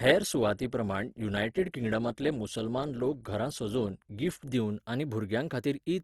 हेर सुवातींप्रमाण युनायटेड किंगडमांतले मुसलमान लोक घरां सजोवन, गिफ्ट दिवन आनी भुरग्यांखातीर ईद